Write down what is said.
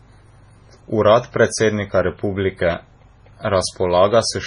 Urad predsednika republike razpolaga s